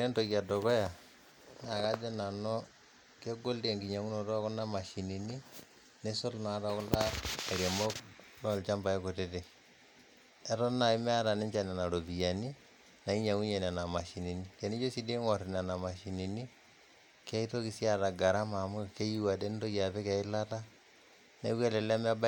entoki edukuya naa kajo nanu kegol dei enkinyang'unoto ookuna mashinini neisul naa too kunda lairemok loo ilchambai kutitik. Eton naii emeeta ninche nenia iropiyiani nainyeng'unye nenia mashinini, tenijo dei sii aing'orr nenia mashinini keitoki sii aata gharama amu keyeu ade nintoki apik ilata neaku eeta lemebaki